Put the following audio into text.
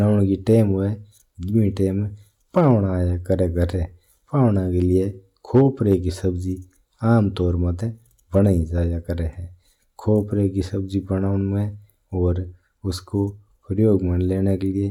बनाने री टाइम हुआ जिन टाइम पावणा आया करै है घरां। पावणा री वास्ता आम तोर पर खोप्रा की सब्जी बनाया करां हां। खोप्रा री सब्जी बनवणा वास्ता और करबा